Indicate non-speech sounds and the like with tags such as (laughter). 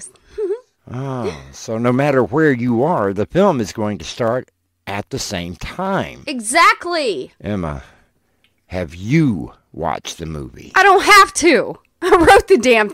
oh, (laughs) so no matter where you are, the film is going to start at the same time. Exactly. Emma, have you watched the movie? I don't have to. I wrote the damn